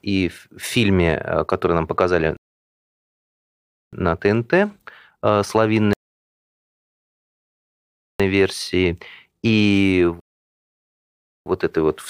и в фильме, который нам показали на ТНТ, славинной версии, и вот этой вот в,